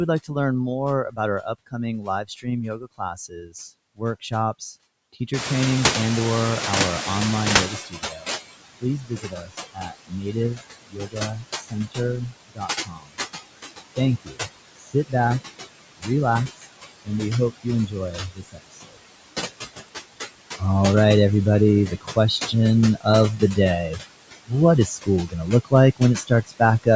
would like to learn more about our upcoming live stream yoga classes, workshops, teacher trainings, and or our online yoga studio, please visit us at nativeyogacenter.com. Thank you. Sit back, relax, and we hope you enjoy this episode. All right, everybody, the question of the day What is school going to look like when it starts back